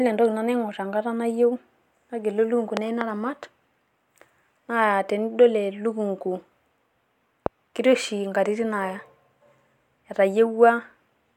entoki nanu naing'orr enkata nayieu nagelu elukungu nayieu naramat naa tenidol elukungu, ketii oshi nkatitin naa etayiewua